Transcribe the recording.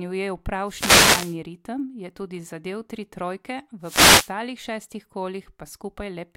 ujel pravšnji igralni ritem, je tudi zadel tri trojke, v preostalih šestih kolih pa skupaj le